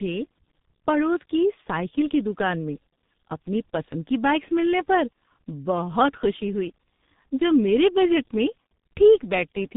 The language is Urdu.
پڑوس کی سائیکل کی دکان میں اپنی پسند کی بائیکس ملنے پر بہت خوشی ہوئی جو میرے بجٹ میں ٹھیک بیٹھتی تھیں۔